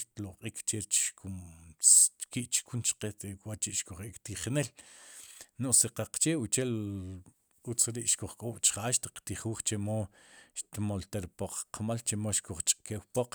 rloq'iik che ri xki chkuns, che xki'chuknik chqe wa'chi'xkuj eek tiijneel no'j si qaqchee uchel uzt ri'xkuj k'oob'chjaay xtiq tijuuk chemo xtmoltaj ri pooq qmal chemo xkuj ch'keq poq